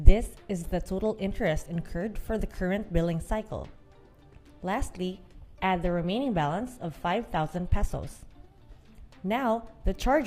This is the total interest incurred for the current billing cycle. Lastly, add the remaining balance of 5,000 pesos. Now, the charges